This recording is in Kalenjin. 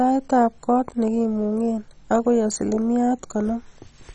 taitab kot nekimungee akoi asilimiait konom